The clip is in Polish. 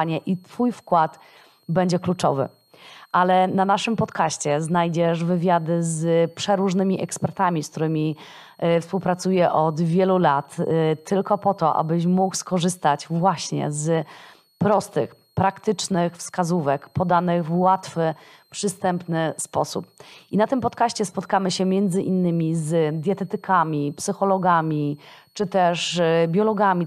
i Twój wkład będzie kluczowy ale na naszym podcaście znajdziesz wywiady z przeróżnymi ekspertami, z którymi y, współpracuję od wielu lat, y, tylko po to, abyś mógł skorzystać właśnie z prostych, praktycznych wskazówek podanych w łatwy, przystępny sposób. I na tym podcaście spotkamy się między innymi z dietetykami, psychologami, czy też y, biologami,